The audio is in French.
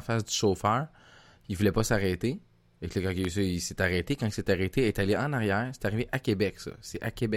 face du chauffeur, il voulait pas s'arrêter, et il s'est arrêté. Quand il s'est arrêté, elle est allé en arrière. C'est arrivé à Québec, ça. C'est à Québec